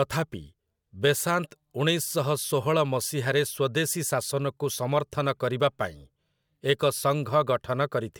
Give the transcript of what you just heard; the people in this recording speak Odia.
ତଥାପି, ବେସାନ୍ତ୍ ଉଣେଇଶ ଶହ ଷୋହଳ ମସିହାରେ ସ୍ୱଦେଶୀ ଶାସନକୁ ସମର୍ଥନ କରିବା ପାଇଁ ଏକ ସଙ୍ଘ ଗଠନ କରିଥିଲେ